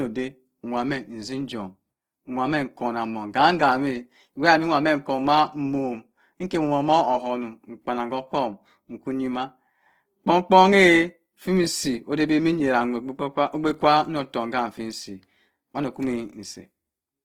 omo odey meh nsinjom nwaeh nkona meng jan kam-eh wurabin womma nko mma mum nkum wan mma ngwen nyima kpong kpon eb feh min si odey beh etiminyeran nwer otom kanham fhin nsi man oh okawumin nsi.